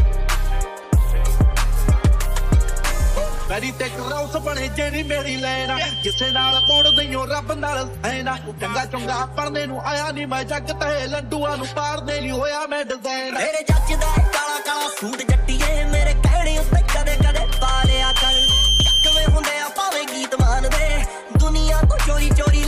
ਤੇ ਕਰਾਉਸ ਬਣੇ ਜਿਹੜੀ ਮੇਰੀ ਲੈਣਾ ਕਿਸੇ ਨਾਲ ਕੋੜ ਦਈਓ ਰੱਬ ਨਾਲ ਐਨਾ ਚੰਗਾ ਚੰਗਾ ਪੜਨੇ ਨੂੰ ਆਇਆ ਨਹੀਂ ਮੈਂ ਜੱਗ ਤੇ ਲੱਡੂਆਂ ਨੂੰ ਪਾੜਨੇ ਲਈ ਹੋਇਆ ਮੈਂ ਡਿਜ਼ਾਈਨ ਮੇਰੇ ਜੱਜ ਦਾ ਕਾਲਾ ਕਾਲਾ ਸੂਟ